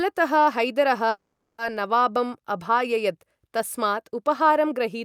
फलतः हैदरः नवाबम् अभाययत्, तस्मात् उपहारं ग्रहीतुं